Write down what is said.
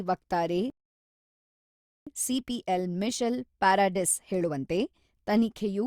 ವಕ್ತಾರೆ CPL. Michelle Paradis ಹೇಳುವಂತೆ, ತನಿಖೆಯು